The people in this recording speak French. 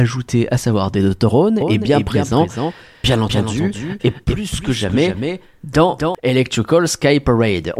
ajouté, à savoir des drones, est bien présent, bien entendu, et plus que jamais dans Electrical Sky Parade.